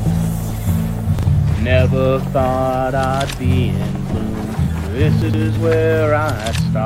never thought I'd be in bloom. This is where I